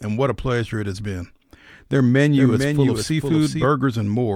and what a pleasure it has been. Their menu is full of seafood, burgers, and more,